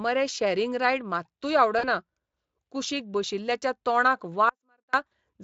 मरे sharing ride मात्तूय आवडना, कुशीक बशिल्ल्याच्या तोंडाक वास